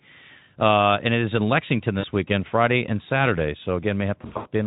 Uh, and it is in Lexington this weekend, Friday and Saturday. So, again, may have to pop in